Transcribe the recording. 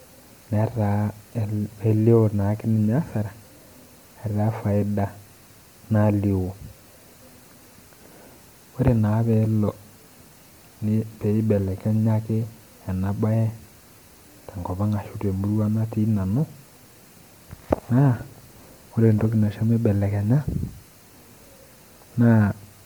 netaa k melio nake ninye asara, etaa faida nalio. Ore naa pelo pibelekenya ake enabae tenkop ang ashu temurua natii nanu, naa ore entoki naisho mibelekenya, naa